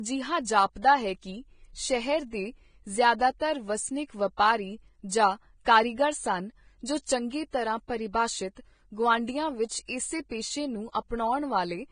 ਅਜਿਹਾ ਜਾਪਦਾ ਹੈ ਕੀ ਸ਼ਹਿਰ ਦੇ ਜ਼ਿਆਦਾਤਰ ਵਸਨੀਕ ਵਪਾਰੀ ਜਾਂ ਕਾਰੀਗਰ ਸਨ, ਜੋ ਚੰਗੀ ਤਰ੍ਹਾਂ ਪਰਿਭਾਸ਼ਿਤ ਗੁਆਂਢੀਆਂ ਵਿੱਚ ਇਸੇ ਪੇਸ਼ੇ ਨੂੰ ਅਪਣਾਉਣ ਵਾਲੇ